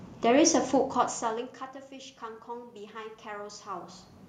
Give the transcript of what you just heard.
There IS A Food Court Selling Cuttlefish Kang Kong behind Karel's House